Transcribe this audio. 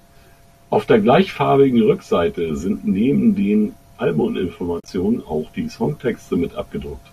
Auf der gleichfarbigen Rückseite sind neben den Album-Informationen auch die Songtexte mit abgedruckt.